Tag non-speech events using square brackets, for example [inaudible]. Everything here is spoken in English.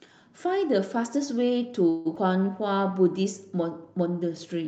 Find the fastest way to Kwang Hua Buddhist [unintelligible] Monastery